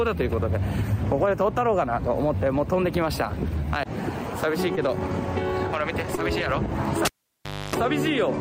だということでここで通ったろうかなと思ってもう飛んできましたはい寂しいけどほら見て寂しいやろ寂寂しいよ